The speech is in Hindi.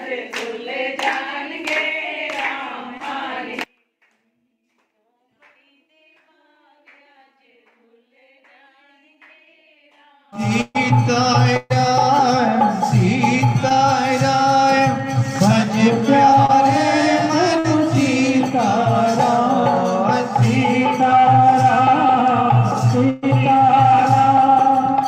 गीताय राम